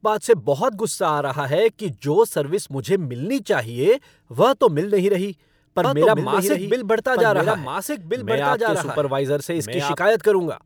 बात से बहुत गुस्सा आ रहा है कि जो सर्विस मुझे मिलनी चाहिए वह तो मिल नहीं रही पर मेरा मासिक बिल बढ़ता जा रहा है। मैं आपके सुपरवाइज़र से इसकी शिकायत करूंगा।